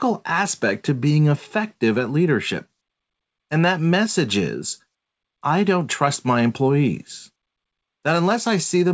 aspect to being effective at leadership. And that message is I don't trust my employees. That unless I see them